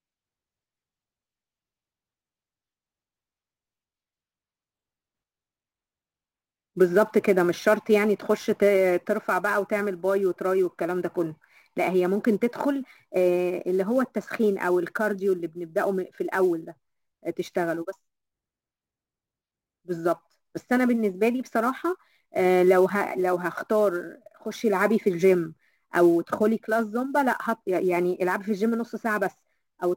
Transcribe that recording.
بالظبط كده مش شرط يعني تخش ت- ترفع بقى وتعمل باي وتراي والكلام ده كله لا هي ممكن تدخل آه، اللي هو التسخين او الكارديو اللي بنبداه من- في الاول ده آه، تشتغله بس بالظبط بس انا بالنسبه لي بصراحه آه، لو ه... لو هختار خشي العبي في الجيم او ادخلي كلاس زومبا لا هت... يعني العبي في الجيم نص ساعه بس او